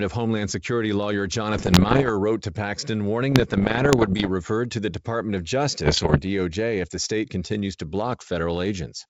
of Homeland Security lawyer Jonathan Meyer wrote to Paxton warning that the matter would be referred to the Department of Justice, or DOJ, if the state continues to block federal agents.